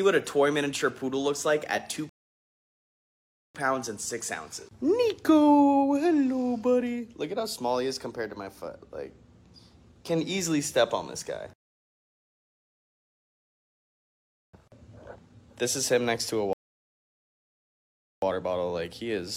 what a toy miniature poodle looks like at 2 pounds and 6 ounces. Nico, hello buddy. Look at how small he is compared to my foot. Like, can easily step on this guy. This is him next to a water bottle. Like, he is,